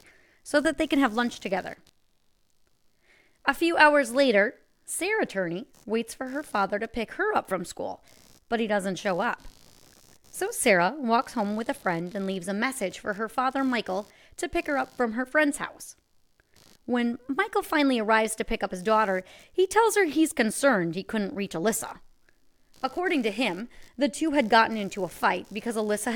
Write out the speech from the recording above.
so that they can have lunch together. A few hours later, Sarah Turney waits for her father to pick her up from school, but he doesn't show up. So Sarah walks home with a friend and leaves a message for her father, Michael, to pick her up from her friend's house. When Michael finally arrives to pick up his daughter, he tells her he's concerned he couldn't reach Alissa. According to him, the two had gotten into a fight because Alissa